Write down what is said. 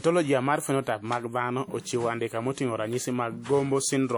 Ontologia mar phenotype mag dhano ochiwo andika moting`o ranyisi mag GOMBO syndrome.